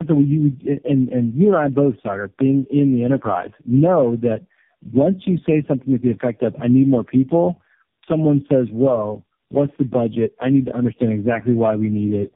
not the way you would and and you and i both sagar being in the enterprise know that once you say something to the effect of i need more people someone says whoa what's the budget i need to understand exactly why we need it